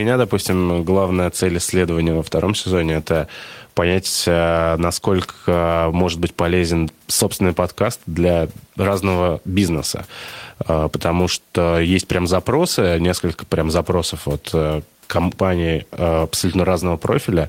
меня, допустим, главная цель исследования во втором сезоне — это понять, э, насколько э, может быть полезен собственный подкаст для разного бизнеса. Э, потому что есть прям запросы, несколько прям запросов от компаний абсолютно разного профиля,